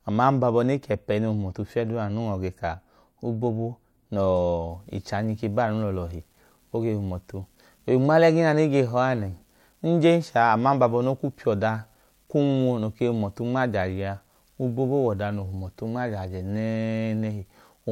Ẹẹ noo hum ọtu fiyẹ duu a, anu num yọ ge ka a, obobo nẹ ọọ ichanyi ke baa nu lọọlọhi. O nma lẹ ẹgẹẹ nẹ e ge he ọọ a nẹn. Ng jen sha a, aman abọ noo kwu piya ọda ku unwu nook e hum ọtu nma ajaajẹ a nẹ. Ọda noo hum ọtu nma ajaajẹ nẹẹnẹhi. O